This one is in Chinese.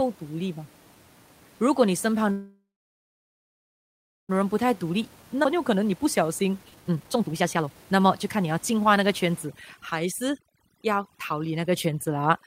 够独立吗？如果你身旁的人不太独立，那很有可能你不小心。嗯，中毒一下下咯，那么就看你要进化那个圈子，还是要逃离那个圈子了